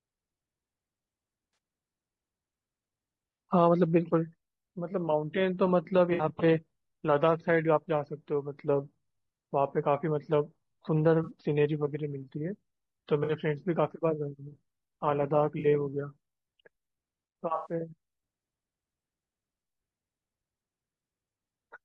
हाँ मतलब बिल्कुल मतलब माउंटेन तो मतलब यहाँ पे लद्दाख साइड आप जा सकते हो मतलब वहाँ पे काफ़ी मतलब सुंदर सीनरी वगैरह मिलती है तो मेरे फ्रेंड्स भी काफ़ी बार गए हैं हाँ लद्दाख लेह हो गया तो वहाँ पे